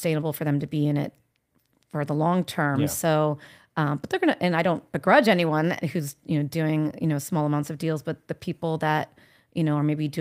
sustainable for them to be in it for the long term. Yeah. So um, but they're gonna, and I don't begrudge anyone who's you know doing you know small amounts of deals, but the people that you know are maybe doing